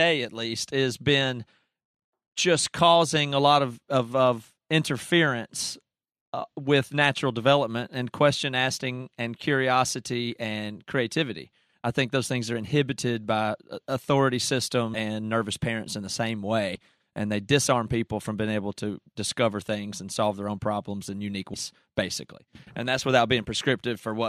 at least has been just causing a lot of of, of interference uh, with natural development and question asking and curiosity and creativity. I think those things are inhibited by uh, authority systems and nervous parents in the same way. And they disarm people from being able to discover things and solve their own problems in unique ways, basically. And that's without being prescriptive for what